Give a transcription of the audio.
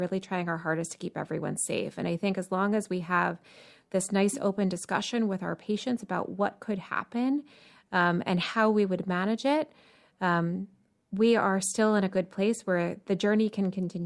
really trying our hardest to keep everyone safe. And I think as long as we have this nice open discussion with our patients about what could happen um, and how we would manage it, um, we are still in a good place where the journey can